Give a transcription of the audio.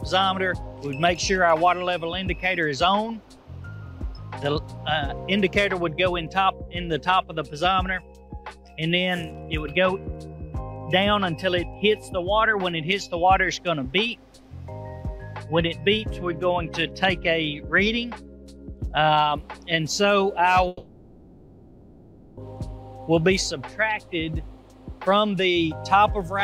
piezometer. We would make sure our water level indicator is on. The uh, indicator would go in top in the top of the piezometer and then it would go down until it hits the water. When it hits the water, it's gonna beep. When it beeps, we're going to take a reading. Um, and so our will be subtracted from the top of